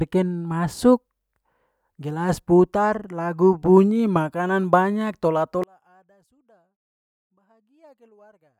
Jerigen masuk gelas putar lagu bunyi makanan banyak tola-tola ada, sudah. Bahagia keluarga.